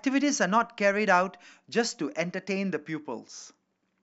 activities are not carried out just to entertain the pupils